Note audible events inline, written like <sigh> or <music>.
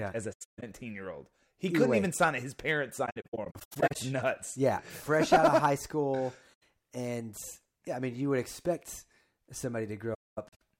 yeah. as a 17 year old. He Either couldn't way. even sign it. His parents signed it for him. Fresh That's nuts. Yeah, fresh out of high <laughs> school, and yeah, I mean, you would expect somebody to grow up,